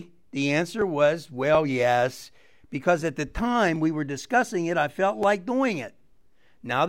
the answer was, well, yes, because at the time we were discussing it, I felt like doing it. Now